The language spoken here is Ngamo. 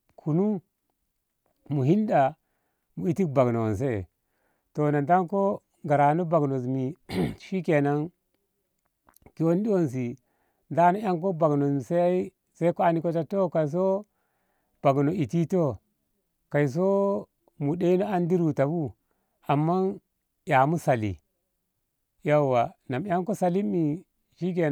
kunu mu hinɗa mu iti babno wonse toh na danko ngarano babno ei shikenan ki wonde wonse dano anko babno wonse sai ko ani ta toh kaiso babno itito ko kai mu deino andi rutah bu amma amu sali yauwa na yanko sali ei shikenan